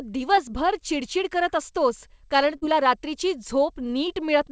दिवसभर चिडचिड करत असतोस कारण तुला रात्रीची झोप नीट मिळत